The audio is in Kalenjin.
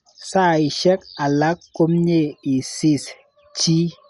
Saisyek alak komye isis chi.